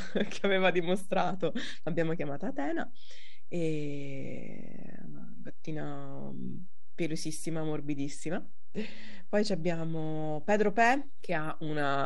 che aveva dimostrato l'abbiamo chiamata Atena e una gattina mm, pelosissima, morbidissima poi abbiamo Pedro Pe che ha